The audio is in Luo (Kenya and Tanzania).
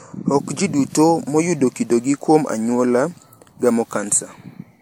Okjiduto moyudo kido gi kowuok kuom anyuola gamo kansa.